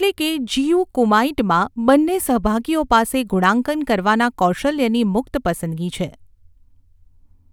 કે જીયુ કુમાઇટમાં, બંને સહભાગીઓ પાસે ગુણાંકન કરવાના કૌશલ્યોની મુક્ત પસંદગી છે.